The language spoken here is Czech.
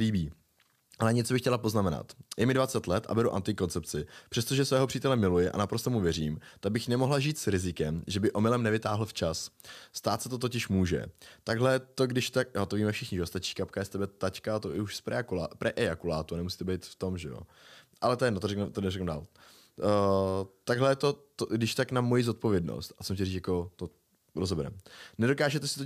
líbí. Ale něco bych chtěla poznamenat. Je mi 20 let a beru antikoncepci. Přestože svého přítele miluji a naprosto mu věřím, tak bych nemohla žít s rizikem, že by omylem nevytáhl včas. Stát se to totiž může. Takhle to, když tak, no to víme všichni, že stačí kapka je z tebe tačka, to je už z preejakulátu, nemusíte být v tom, že jo. Ale to je jedno, to, řeknu, to neřeknu dál. Uh, takhle je to, to, když tak na moji zodpovědnost. A jsem ti říct, jako to, rozeberem. Nedokážete si